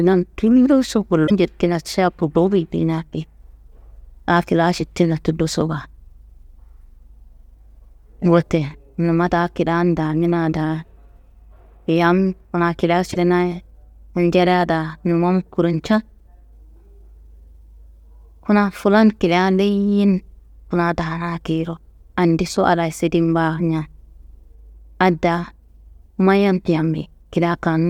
dinan tulloso gullu njedikina ca burgowu gullina geyi, aa kilia citinna tulloso baa. Wote numma daa kilian damina daa, yam kuna kilia cedenayi njerea daa num mburunjan. Kuna fulan kilia leyiyin kuna daana geyiro andiso Allahayi sendim baa njen, adda mayan yammi kilia kanum